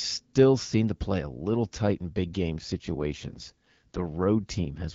still seem to play a little tight in big game situations. The road team has